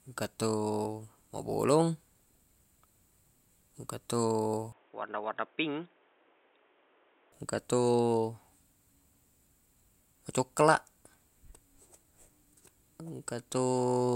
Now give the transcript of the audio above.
engka to mabolong engka to warna-warna ping engka to cokelaq engka to